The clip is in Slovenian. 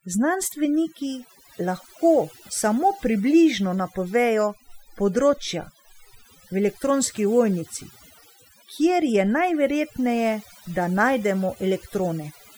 Znanstveniki lahko samo približno napovejo področja v elektronski ovojnici, kjer je najverjetneje, da najdemo elektrone.